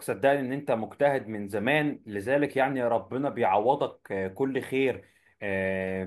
صدقني ان انت مجتهد من زمان لذلك يعني ربنا بيعوضك آه، كل خير آه،